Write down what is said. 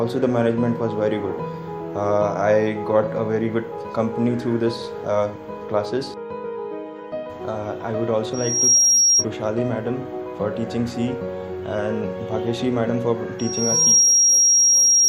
Also the management was very good. Uh, I got a very good company through this uh, classes. Uh, I would also like to thank Gurushali madam for teaching C and Bhageshi madam for teaching us C++. Also